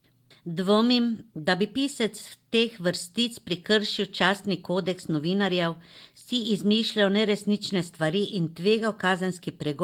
Dvomim, da bi pisec teh vrstic prekršil častni kodeks novinarjev, si izmišljal neresnične stvari in tvegal kazenski pregon